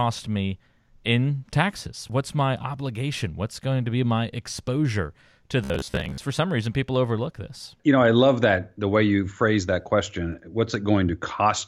cost me in taxes? What's my obligation? What's going to be my exposure? To those things. For some reason, people overlook this. You know, I love that the way you phrase that question. What's it going to cost